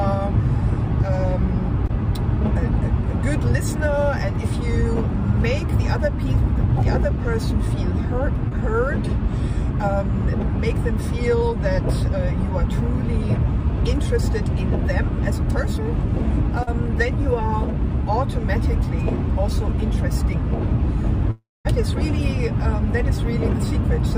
are um, a, a, good listener and if you make the other people the other person feel heard, heard um, make them feel that uh, you are truly interested in them as a person, um, then you are automatically also interesting. that is really um, that is really the secret. So